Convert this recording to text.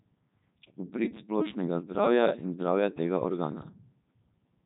V prid splošnega zdravja in zdravja tega organa.